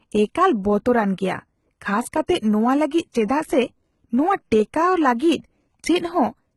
ᱮᱠᱟᱞ ᱵᱚᱛᱚᱨᱟᱱ ᱜᱮᱭᱟ ᱠᱷᱟᱥ ᱠᱟᱛᱮᱜ ᱱᱚᱣᱟ ᱞᱟᱹᱜᱤᱫ ᱪᱮᱫᱟᱜ ᱥᱮ ᱱᱚᱣᱟ ᱴᱮᱠᱟᱣ ᱞᱟᱹᱜᱤᱫ ᱪᱮᱫᱦᱚᱸ